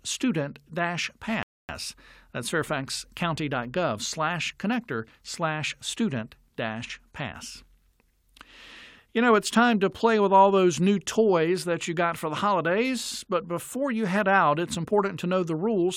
student dash pass. That's fairfaxcounty.gov slash connector slash student dash pass. You know, it's time to play with all those new toys that you got for the holidays, but before you head out, it's important to know the rules